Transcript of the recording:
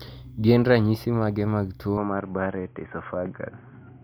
Gin ranyisi mage mag tuo mar Barrett esophagus?